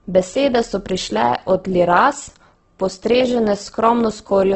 Besede so prišle od Liraz, postrežene s skromno skorjo